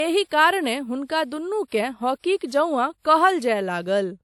एहि कारणेँ हुनका दुनूकेँ हॉकीक जौंआ कहल जाय लागल।